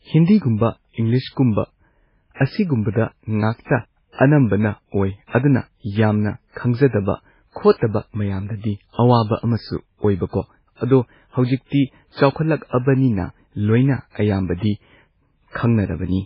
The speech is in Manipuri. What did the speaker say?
ꯍꯤꯟꯗꯤꯒꯨꯝꯕ ꯏꯪꯂꯤꯁꯀꯨꯝꯕ ꯑꯁꯤꯒꯨꯝꯕꯗ ꯉꯥꯛꯇ ꯑꯅꯝꯕꯅ ꯑꯣꯏ ꯑꯗꯨꯅ ꯌꯥꯝꯅ ꯈꯪꯖꯗꯕ ꯈꯣꯠꯇꯕ ꯃꯌꯥꯝꯗꯗꯤ ꯑꯋꯥꯕ ꯑꯃꯁꯨ ꯑꯣꯏꯕꯀꯣ ꯑꯗꯣ ꯍꯧꯖꯤꯛꯇꯤ ꯆꯥꯎꯈꯠꯂꯛꯑꯕꯅꯤꯅ ꯂꯣꯏꯅ ꯑꯌꯥꯝꯕꯗꯤ ꯈꯪꯅꯔꯕꯅꯤ꯫